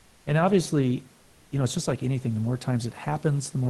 and obviously, you know, it's just like anything. The more times it happens, the more